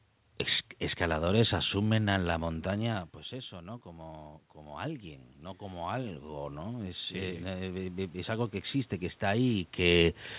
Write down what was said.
escaladores asumen a la montaña, pues eso, ¿no? Como, como alguien, no como algo, ¿no? Es, eh, eh, eh, es algo que existe, que está ahí, que